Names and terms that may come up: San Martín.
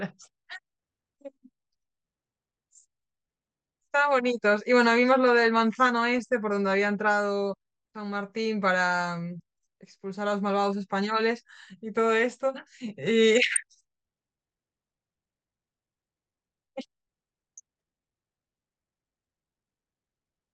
horas. Estaban bonitos. Y bueno, vimos lo del manzano este, por donde había entrado San Martín para mm, expulsar a los malvados españoles y todo esto. Y